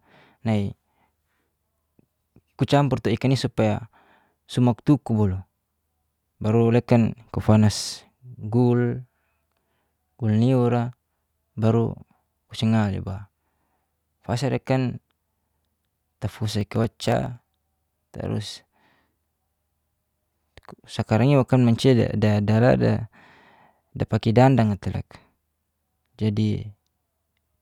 nai kucampur te i'kan supaya sumoktukubolo baru lekan kufanas gulniura baru sengaleba, fasarekan tafusekoca tarus sakarang'i nikan mancia darada dapake dandang tai loka. Jadi,